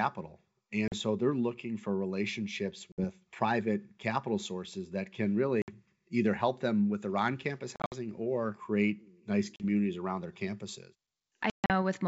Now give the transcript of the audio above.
capital. And so they're looking for relationships with private capital sources that can really either help them with their on campus housing or create nice communities around their campuses. I know with